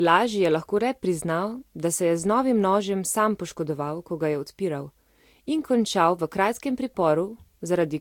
laži je lahko le priznal, da se je z novim nožem sam poškodoval, ko ga je odpiral, in končal v kratkem priporu zaradi